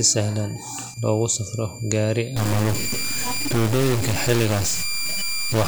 sahlan loogu safro gaari ama lug. Tuulooyinka xilligaas